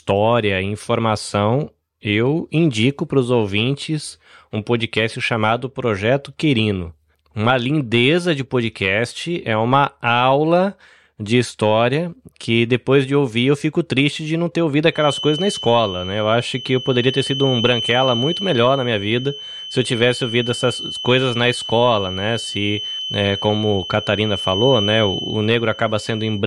história, informação, eu indico para os ouvintes um podcast chamado Projeto Quirino. Uma lindeza de podcast, é uma aula de história que depois de ouvir eu fico triste de não ter ouvido aquelas coisas na escola, né? Eu acho que eu poderia ter sido um branquela muito melhor na minha vida se eu tivesse ouvido essas coisas na escola, né? Se, é, como Catarina falou, né? O, o, negro acaba sendo